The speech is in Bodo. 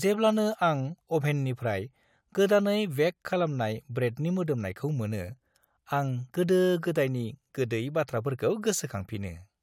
जेब्लानो आं अभेननिफ्राय गोदानै बेक खालामनाय ब्रेडनि मोदोमनायखौ मोनो, आं गोदो-गोदायनि गोदै बाथ्राफोरखौ गोसखांफिनो।